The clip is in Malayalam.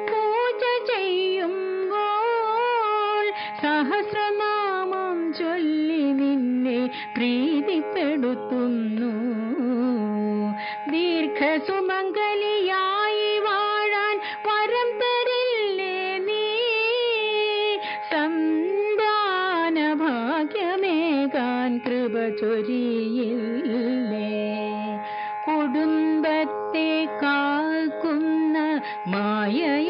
പൂജ ചെയ്യുമ്പോൾ സഹസ്രനാമ ചൊല്ലി നിന്നെ പ്രീതിപ്പെടുത്തുന്നു ദീർഘസുമംഗലിയായി വാഴാൻ വരം തരില്ലേ നീ സന്താന ഭാഗ്യമേകാൻ കൃപ ചൊരിയില്ലേ കുടുംബത്തെ കാക്കുന്ന മായയല്ലോ